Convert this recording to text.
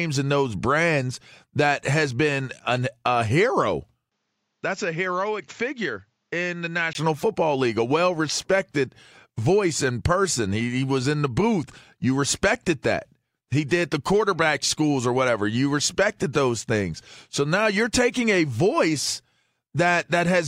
and those brands that has been an, a hero. That's a heroic figure in the National Football League, a well respected voice in person. He, he was in the booth. You respected that. He did the quarterback schools or whatever. You respected those things. So now you're taking a voice that that has